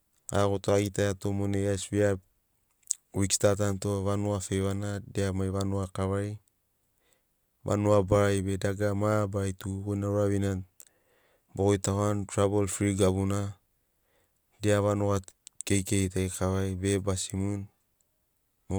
a iagoto a gitaiato monai gia gesi vira wiks ta a tanuto vanuga feivana dia mai vanuga kavari. Vanuga barari be dagara mabarari tug oi na ouraviniani bo goitagoani trabol fri gabuna dia vanuga keikeiri tari kavari bege basimuni mo